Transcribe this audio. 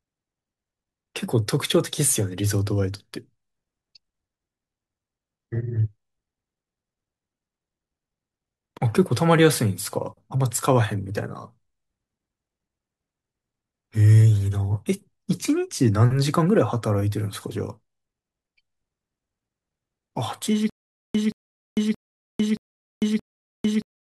結構特徴的っすよね、リゾートバイトって。うんあ、結構溜まりやすいんですかあんま使わへんみたいな。ええ、いいな。え、一日何時間ぐらい働いてるんですかじゃあ。あ、8時